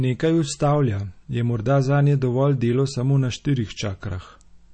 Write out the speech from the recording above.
nekaj ustavlja, je morda zanje dovolj delo samo na štirih čakrah.